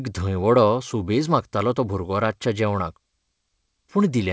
धंय वडो सुबेज मागतालो तो भुरगो रातच्या जेवणाक, पूण दिलें